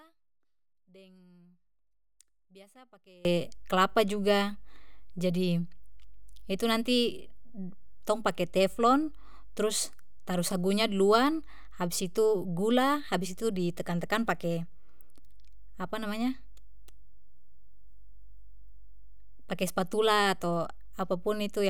pake kelapa juga, jadi itu nanti tong pake teflon trus taruh sagunya duluan habis itu gula habis itu ditekan tekan pake pake spatula ato apapun itu